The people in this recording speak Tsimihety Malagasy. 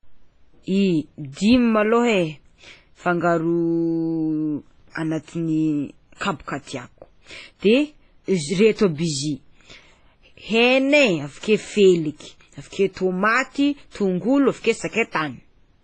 I dimy malôha e fangaro agnatin'ny kabaka tiàko de izy reto aby izy, hena e, avakeo feliky, avakeo tômaty, tongolo, avakeo sakaitany.